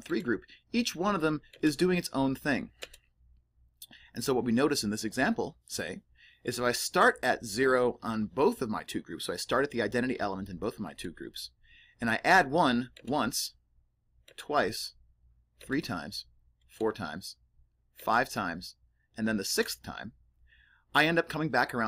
3 group, each one of them is doing its own thing. And so what we notice in this example, say, is if I start at 0 on both of my two groups, so I start at the identity element in both of my two groups, and I add 1 once, twice, three times, four times, five times, and then the sixth time, I end up coming back around